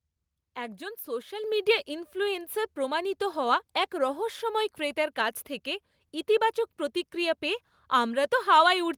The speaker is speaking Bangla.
একজন সোশ্যাল মিডিয়া ইন্ফ্লুয়েন্সার প্রমাণিত হওয়া এক রহস্যময় ক্রেতার কাছ থেকে ইতিবাচক প্রতিক্রিয়া পেয়ে আমরা তো হাওয়ায়